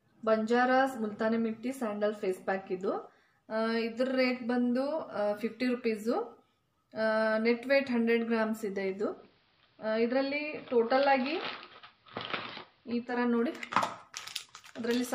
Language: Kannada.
ಬಂಜಾರಾಸ್ Multani mitti sandal face pack ಇದು ಇದ್ರ ರೇಟ್ ಬಂದು fifty rupees net weight hundred grams ಇದೆ ಇದು ಇದರಲ್ಲಿ ಟೋಟಲ್ಲಾಗಿ ಈ ಥರ ನೋಡಿ ಅದರಲ್ಲಿ